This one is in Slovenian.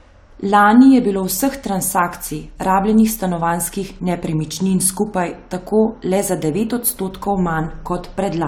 Lani je bilo vseh transakcij rabljenih stanovanjskih nepremičnin skupaj tako le za devet odstotkov manj kot predlani.